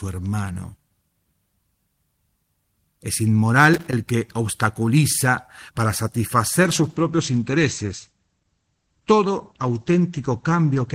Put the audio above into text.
hermano. Es inmoral el que obstaculiza para satisfacer sus propios intereses. Todo auténtico cambio que